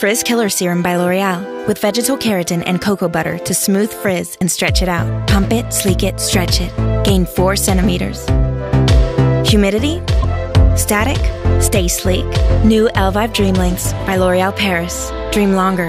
Frizz Killer Serum by L'Oreal, with vegetal keratin and cocoa butter to smooth frizz and stretch it out. Pump it, sleek it, stretch it. Gain 4 centimeters. Humidity? Static? Stay sleek. New Elvive Dream Lengths by L'Oreal Paris. Dream longer.